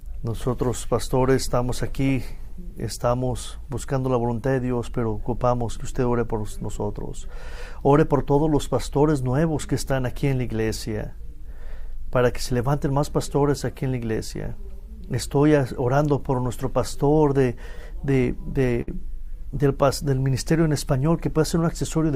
nosotros pastores estamos aquí, estamos buscando la voluntad de Dios, pero ocupamos que usted ore por nosotros. Ore por todos los pastores nuevos que están aquí en la iglesia, para que se levanten más pastores aquí en la iglesia. Estoy orando por nuestro pastor de, de, del, del, ministerio en español, que puede ser un accesorio de